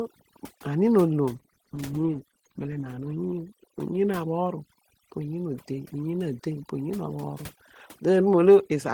ani nolom oyiin mabele maen oyiin, oyiin na bhoru poyiin odeny, oyiin na adeng, poyiin obhoru, naru molo izal